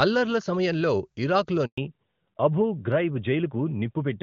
అల్లర్ల సమయంలో ఇరాక్లోని Abu Ghraib జైలుకు నిప్పు